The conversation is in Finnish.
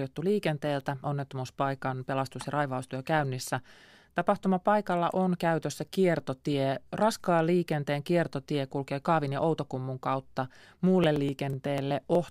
liikenteeltä, onnettomuuspaikan pelastus- ja raivaustyö käynnissä. Tapahtumapaikalla on käytössä kiertotie. Raskaan liikenteen kiertotie kulkee Kaavin ja Outokummun kautta muulle liikenteelle